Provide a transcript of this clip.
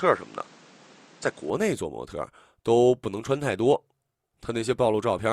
特什么的。在国内做模特都不能穿太多，她那些暴露照片